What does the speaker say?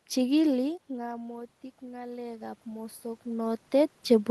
Chigili ng'amotik ng'alek ab mosoknotet